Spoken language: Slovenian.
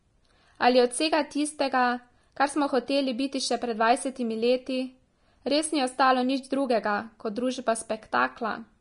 Ali od vsega tistega, kar smo hoteli biti še pred dvajsetimi leti, res ni ostalo nič drugega kot družba spektakla?